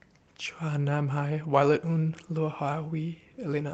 Chua Nam Hai Violet Ng Lui Hah Wah Elena